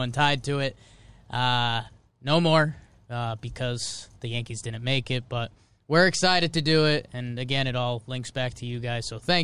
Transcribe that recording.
tied to it. Uh, no more uh, because the Yankees didn't make it, but we're excited to do it. And again, it all links back to you guys. So thank